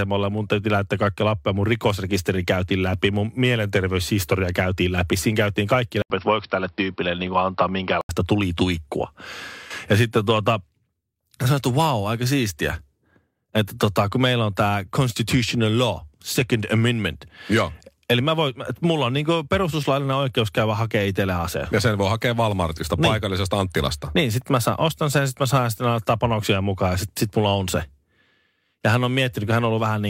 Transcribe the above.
mun täytyy lähteä kaikki lappia, mun rikosrekisteri käytiin läpi, mun mielenterveyshistoria käytiin läpi. Siinä käytiin kaikki läpi, että voiko tälle tyypille niin antaa minkäänlaista tulituikkua. Ja sitten tuota, sanoin, että vau, wow, aika siistiä että tota, kun meillä on tämä constitutional law, second amendment. Joo. Eli mä voin, mulla on niinku perustuslaillinen oikeus käydä hakemaan itselle aseen. Ja sen voi hakea Valmartista, niin. paikallisesta Anttilasta. Niin, sitten mä saan, ostan sen, sitten mä saan sitten laittaa panoksia mukaan ja sitten sit mulla on se. Ja hän on miettinyt, kun hän on ollut vähän